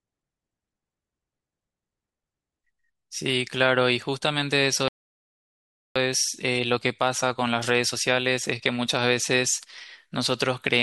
Sí, claro, y justamente eso es eh, lo que pasa con las redes sociales, es que muchas veces nosotros